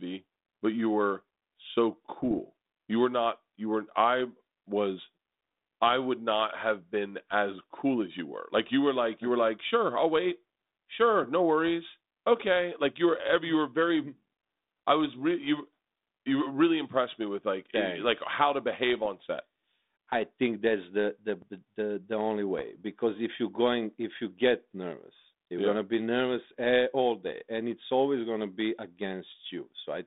movie, but you were so cool. You were not, you were, I was, I would not have been as cool as you were. Like you were like, you were like, sure, I'll wait. Sure, no worries. Okay. Like you were ever, you were very, I was really, you, you really impressed me with like, like how to behave on set. I think that's the, the the the only way because if you're going if you get nervous you're yeah. gonna be nervous eh, all day and it's always gonna be against you so I